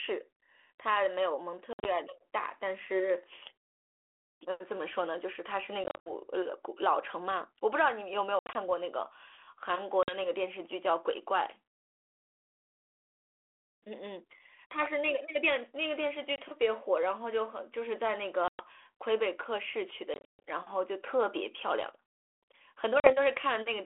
市，它没有蒙特利尔那么大，但是，嗯，怎么说呢？就是它是那个古呃古老城嘛，我不知道你有没有看过那个韩国那个电视剧叫《鬼怪》。嗯嗯，它是那个那个电那个电视剧特别火，然后就很就是在那个魁北克市取的景，然后就特别漂亮，很多都是看了那个